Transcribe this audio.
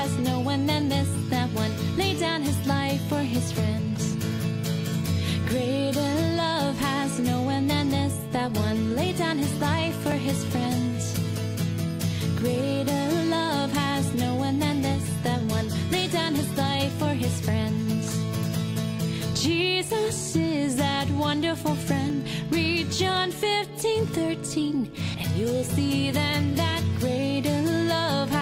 no one than this, that one laid down his life for his friends. Greater love has no one than this, that one laid down his life for his friends. down his life for his friends. Jesus is that wonderful friend. Read John 15, 13, and you will see then that greater love